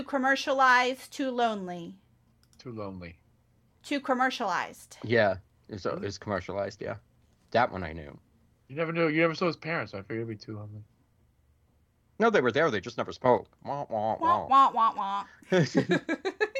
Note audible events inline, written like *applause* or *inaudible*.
commercialized, too lonely. Too lonely. Too commercialized. Yeah, it's it's commercialized. Yeah, that one I knew. You never knew. You never saw his parents. So I figured it'd be too lonely. No, they were there. They just never spoke. Wah wah wah wah wah wah. *laughs*